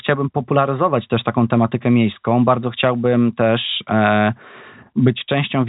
chciałbym popularyzować też taką tematykę miejską. Bardzo chciałbym też e, być częścią